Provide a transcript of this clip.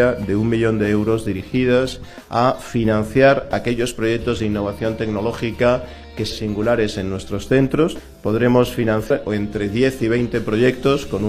de un millón de euros dirigidas a financiar aquellos proyectos de innovación tecnológica que singulares en nuestros centros. Podremos financiar entre 10 y 20 proyectos con un